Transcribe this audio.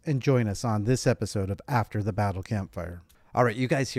and join us on this episode of After the Battle Campfire. All right, you guys hear